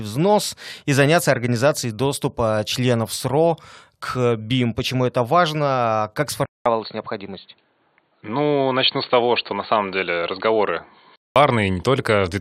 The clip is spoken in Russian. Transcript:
взнос и заняться организацией доступа членов СРО к БИМ? Почему это важно? Как сформировалась необходимость? Ну, начну с того, что на самом деле разговоры куларные не только в